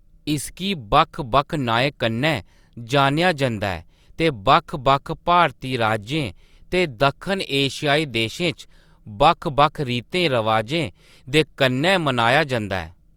इसगी बक्ख-बक्ख नाएं कन्नै जानेआ जंदा ऐ ते बक्ख-बक्ख भारती राज्यें ते दक्खन एशियाई देशें च बक्ख-बक्ख रीतें-रवाजें दे कन्नै मनाया जंदा ऐ।